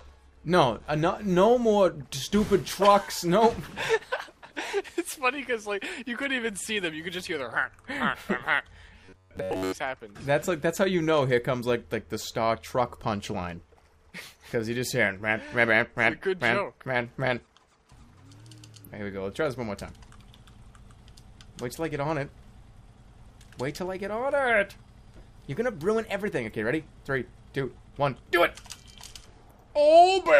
No, uh, no, no more stupid trucks. No. it's funny because like you couldn't even see them. You could just hear the. Hur, that, that, always happens. That's like that's how you know here comes like like the Star Truck punchline, because you just hear man man man man it's man, man man. Here we go. Let's try this one more time. Wait till I get on it. Wait till I get on it. You're gonna ruin everything. Okay, ready? Three, two, one. Do it. Oh,